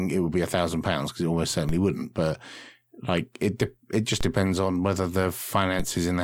it would be a thousand pounds because it almost certainly wouldn't, but like it, de- it just depends on whether the finances in the